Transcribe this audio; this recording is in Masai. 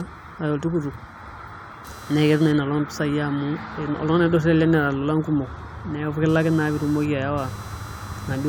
aa oltukutuk neketum naa inoolong mpisai amu oltungani oidurita ele neeta lolan kumok neeku naa kilaki naa piitumoki ayawa inaduo